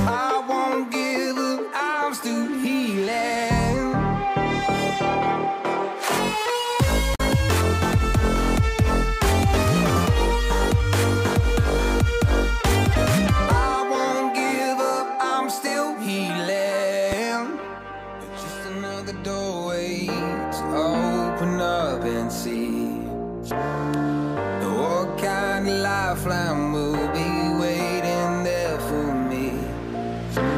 Another doorway to open up and see what kind of lifeline will be waiting there for me. I